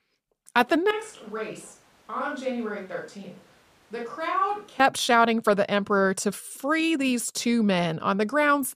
At the next race on January 13th, the crowd kept shouting for the emperor to free these two men on the grounds